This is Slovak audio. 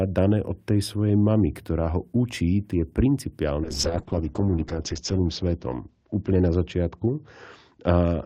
dané od tej svojej mamy, ktorá ho učí tie principiálne základy komunikácie s celým svetom úplne na začiatku. A